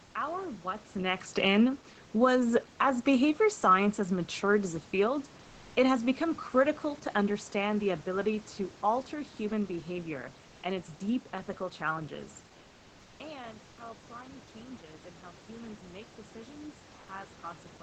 Our What's Next In was as behavior science has matured as a field, it has become critical to understand the ability to alter human behavior and its deep ethical challenges, and how applying changes in how humans make decisions has consequences.